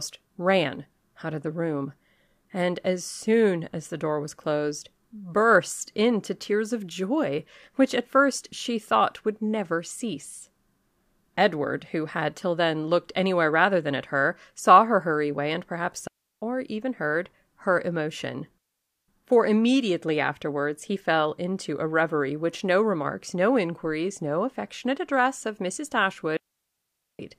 ran out of the room, and as soon as the door was closed, burst into tears of joy, which at first she thought would never cease. Edward, who had till then looked anywhere rather than at her, saw her hurry away and perhaps or even heard, her emotion. For immediately afterwards he fell into a reverie which no remarks, no inquiries, no affectionate address of Mrs. Dashwood